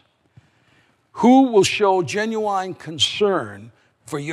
who will show genuine concern for your